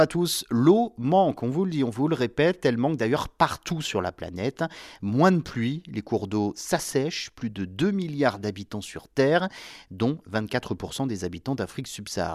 à tous. L'eau manque, on vous le dit, on vous le répète, elle manque d'ailleurs partout sur la planète. Moins de pluie, les cours d'eau s'assèchent, plus de 2 milliards d'habitants sur Terre, dont 24% des habitants d'Afrique subsaharienne